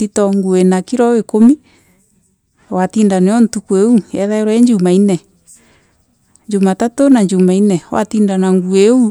nguo iina kiro uu ikumi waatinda nayo ntuku iu. Yaithagairwa iri jumaine, jumatatu na jumaina waatinda na nguo iiu